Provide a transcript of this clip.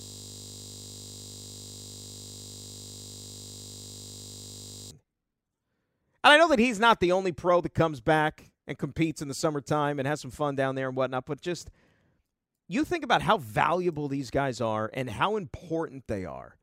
And I know that he's not the only pro that comes back and competes in the summertime and has some fun down there and whatnot, but just you think about how valuable these guys are and how important they are